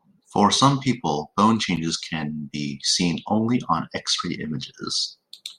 For some people, bone changes can be seen only on X-ray images.